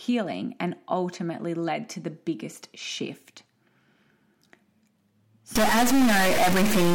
healing and ultimately led to the biggest shift. So, as we know, everything